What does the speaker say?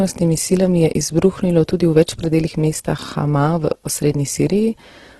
varnostnimi silami je izbruhnilo tudi v več predelih mesta Hama v osrednji Siriji,